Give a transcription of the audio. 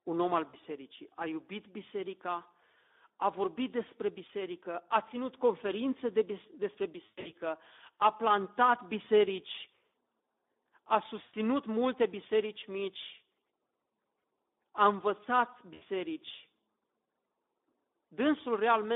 Un om al bisericii. A iubit biserica, a vorbit despre biserică, a ținut conferințe de bis- despre biserică, a plantat biserici, a susținut multe biserici mici, a învățat biserici. Dânsul realmente